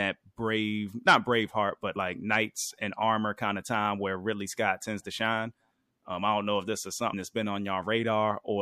that brave, not brave heart, but like knights and armor kind of time where Ridley Scott tends to shine. Um, I don't know if this is something that's been on y'all radar or